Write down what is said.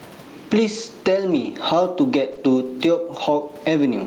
Please Tell Me How to get to Teow Hock Avenue